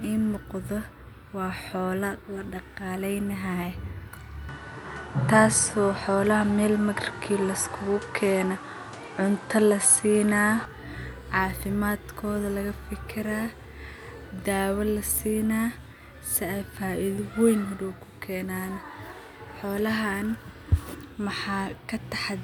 ii muqdo waa xoolo ladagaleynayo, taaso oo xoolaha marka meel laiskukeeno cunta laseena, cafimadkoodha lakafikiraa, daawa lasiina sidha faidha wayn hadaw u keenan. Xoolahan maxa ka